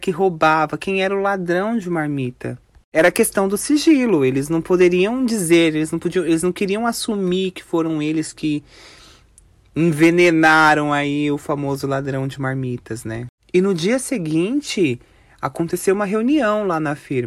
que roubava, quem era o ladrão de marmita. Era questão do sigilo, eles não poderiam dizer, eles não podiam, eles não queriam assumir que foram eles que envenenaram aí o famoso ladrão de marmitas, né? E no dia seguinte, aconteceu uma reunião lá na firma,